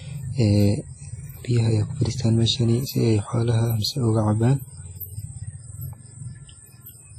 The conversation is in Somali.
ee biyaha ya ku faristaan Meshani si ay xoolaha mise uga cabaan.